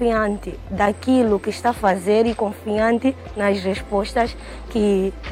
confiante daquilo que está a fazer e confiante nas respostas que